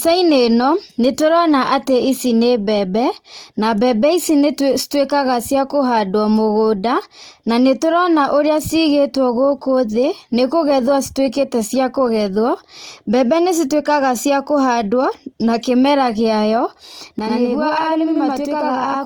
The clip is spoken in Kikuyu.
- inĩ ino, nĩ tũrona atĩ ici nĩ mbembe, na mbembe ici nĩ tũ citwĩkaga cĩa kũhandwo mũgũnda, na nĩ tũrona ũrĩa cigĩtwo gũkũ thĩ, nikũgethwo citwĩkĩte cia kũgethwo, mbembe nĩ citwĩkaga cia kũhandwo, na kĩmera gĩayo na nĩ gwo arĩmi matwĩkaga a